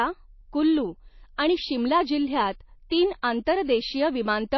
कुल्लू आणि शिमला जिल्ह्यात तीन आंतर्देशीय विमानतळ